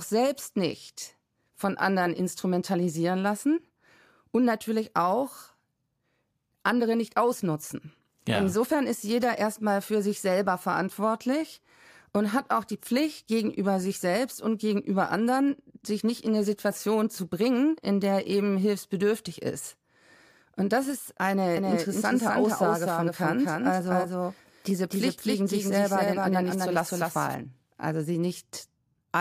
selbst nicht von anderen instrumentalisieren lassen und natürlich auch andere nicht ausnutzen. Ja. Insofern ist jeder erstmal für sich selber verantwortlich und hat auch die Pflicht gegenüber sich selbst und gegenüber anderen, sich nicht in eine Situation zu bringen, in der eben hilfsbedürftig ist. Und das ist eine interessante Aussage von Kant, also diese Pflicht gegen sich selber, den anderen nicht zur Last zu fallen, also sie nicht